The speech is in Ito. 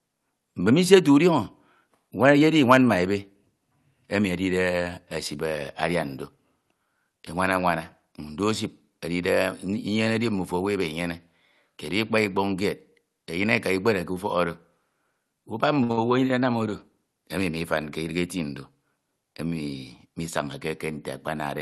mbemisi ete idiọñọ edidi nwan ima ebe edide esip idian ndo. enwan anwana ndo esip edide inyene edi mmyo owu iba inyene. iked ikpa ikpon kied eyen eka ikpeka ufok oro. ubak mmo owu. anam oro emi mmifanke idighe eti ndo. emi mmisanke ke ntenokpanade